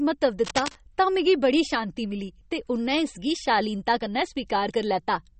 म्हत्तव दित्ता तां मिगी बड़ी शान्ति मिली, ते उ'न्नै इसगी शालीनता कन्नै स्वीकार करी लैता।